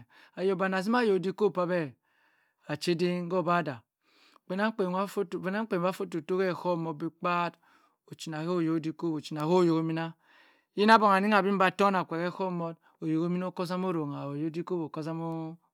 oyok bane atima ayok dikop pah beh acheden koh obadah kpenang kpen afototoh heh ehor obi kpat ochena ho oyok dikop ochena oyokmina inah bangha bini bah atonah kwa eho-mon oyok mina okoh ogungha oyok chikop osamoh